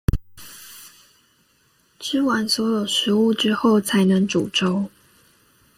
吃完所有食物之後才能煮粥